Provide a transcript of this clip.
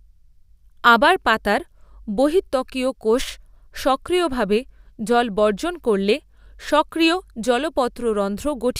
আবার পাতার বহিঃত্বকীয় কোষ সক্রিয়ভাবে জল বর্জন করলে সক্রিয় জলপত্ররন্ধ্র গঠিত